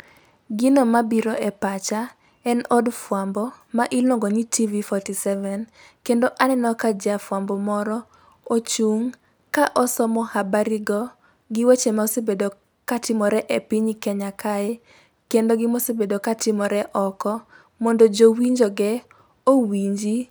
Gino mabiro e pacha en od fwambo ma iluongo ni Tivi 47 kendo a neno ka jafwambo oro ochung' ka osomo habari go gi weche ma osebedo ka timore e piny kenya kae kendo gi mosebedo ka timore oko mondo jowinjo ge owinji